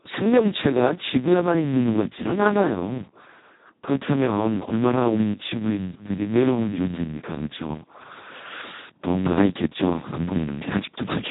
생명체가 지구에만 있는 것 같지는 않아요. 그렇다면 얼마나 우리 지구인들이 외로운 존재입니까? 그죠? 뭔가가 있겠죠. 안 보이는 게 아직도 밝혀지지